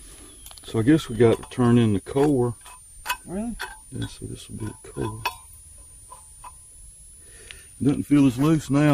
So I guess we got to turn in the core. Really? Yeah, so this will be the core. It doesn't feel as loose now.